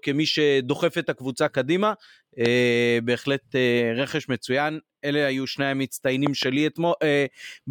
כמי שדוחף את הקבוצה קדימה אה, בהחלט אה, רכש מצוין אלה היו שני המצטיינים שלי אתמול אה,